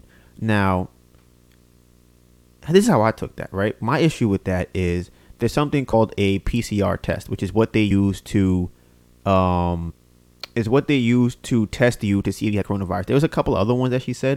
Now, this is how I took that, right? My issue with that is there's something called a PCR test, which is what they use to um is what they use to test you to see if you have coronavirus. There was a couple other ones that she said.